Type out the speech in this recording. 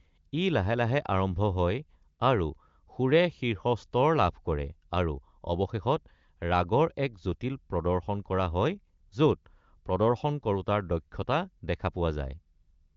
ই লাহে লাহে আৰম্ভ হয় আৰু সুৰে শীৰ্ষ স্তৰ লাভ কৰে, আৰু অৱশেষত ৰাগৰ এক জটিল প্ৰদৰ্শন কৰা হয় য’ত প্ৰদৰ্শনকৰোঁতাৰ দক্ষতা দেখা পোৱা যায়।